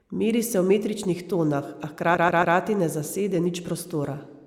Meri se v metričnih tonah, a hkrati ne zasede nič prostora.